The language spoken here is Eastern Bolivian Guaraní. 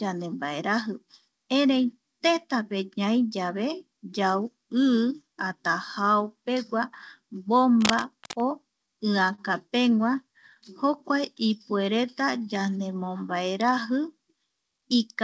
yandembaeraji, erei tetape ñai yave yau i atajao pegua, bomba o iakapegua jokua ipuereta yanemombaaeraji